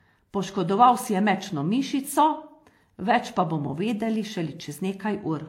Poškodoval si je mečno mišico, več pa bomo vedeli šele čez nekaj ur.